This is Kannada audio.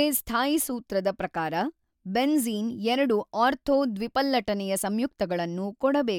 ಸ್ಥಾಯೀಸೂತ್ರದ ಪ್ರಕಾರ ಬೆನ್ ಜ಼ೀನ್ ಎರಡು ಆರ್ಥೊ ದ್ವಿಪಲ್ಲಟನೆಯ ಸಂಯುಕ್ತಗಳನ್ನು ಕೊಡಬೇಕು.